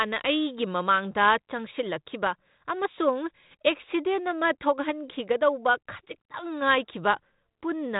ꯑꯩꯒꯤ ꯃꯃꯥꯡꯗ ꯆꯪꯁꯤꯜꯂꯛꯈꯤꯕ ꯑꯃꯁꯨꯡ ꯑꯦꯛꯁꯤꯗꯦꯟꯠ ꯑꯃ ꯊꯣꯛꯍꯟꯈꯤꯒꯗꯧꯕ ꯈꯖꯤꯛꯇꯪ ꯉꯥꯏꯈꯤꯕ ꯄꯨꯟꯅ